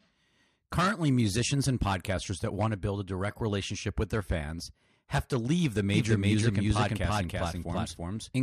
Currently, musicians and podcasters that want to build a direct relationship with their fans have to leave the major music and podcasting platforms,